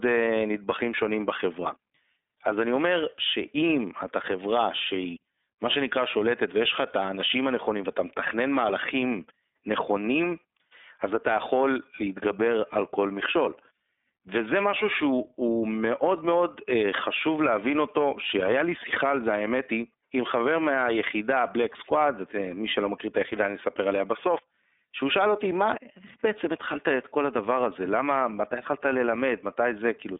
uh, נדבכים שונים בחברה. אז אני אומר שאם אתה חברה שהיא מה שנקרא שולטת ויש לך את האנשים הנכונים ואתה מתכנן מהלכים נכונים, אז אתה יכול להתגבר על כל מכשול. וזה משהו שהוא מאוד מאוד אה, חשוב להבין אותו, שהיה לי שיחה על זה האמת היא, עם חבר מהיחידה בלק סקוואד, אה, מי שלא מכיר את היחידה אני אספר עליה בסוף, שהוא שאל אותי מה, איך בעצם התחלת את כל הדבר הזה, למה, מתי התחלת ללמד, מתי זה, כאילו,